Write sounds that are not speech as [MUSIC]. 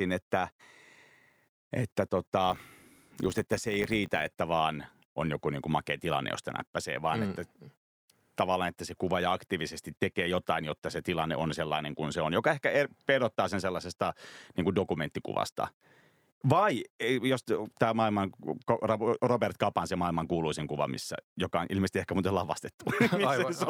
että – että tota, just että se ei riitä, että vaan on joku niin kuin makea tilanne, josta näppäsee, vaan mm. että tavallaan, että se kuvaaja aktiivisesti tekee jotain, jotta se tilanne on sellainen kuin se on, joka ehkä er-, pedottaa sen sellaisesta niin kuin dokumenttikuvasta. Vai jos tämä maailman, Robert Kapan se maailman kuuluisin kuva, missä, joka on ilmeisesti ehkä muuten lavastettu, [LAUGHS] missä aivan,